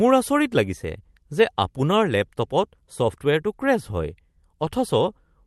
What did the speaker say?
মোৰ আচৰিত লাগিছে যে আপোনাৰ লেপটপত ছফ্টৱেৰটো ক্ৰেশ্ব হয় অথচ